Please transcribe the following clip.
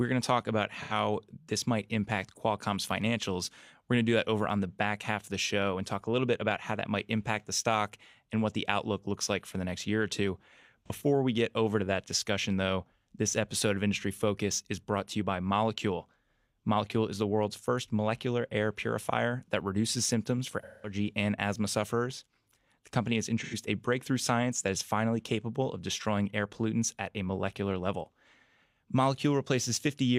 going to talk about how this might impact Qualcomm's financials. We're going to do that over on the back half of the show and talk a little bit about how that might impact the stock and what the outlook looks like for the next year or two. Before we get over to that discussion, though, this episode of Industry Focus is brought to you by Molekule. Molekule is the world's first molecular air purifier that reduces symptoms for allergy and asthma sufferers. The company has introduced a breakthrough science that is finally capable of destroying air pollutants at a molecular level. Molekule replaces 50 years